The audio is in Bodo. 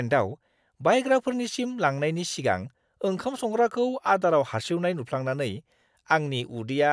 बायग्राफोरनिसिम लांनायनि सिगां ओंखाम संग्राखौ आदाराव हार्सिउनाय नुफ्लांनानै आंनि उदैया